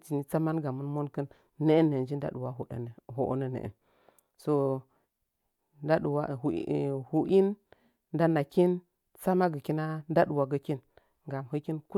ni tsamaga mɨna monkin nəə nəə nji ndaɗuwa ho'o nənəə so ndaduwa hu'in nda nakin tsamagɨkina ndaɗuwagəkin gam hɨkin